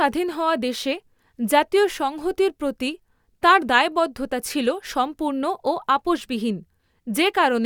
স্বাধীন হওয়া দেশে জাতীয় সংহতির প্রতি তাঁর দায়বদ্ধতা ছিল সম্পূর্ণ ও আপোসবিহীন, যে কারণে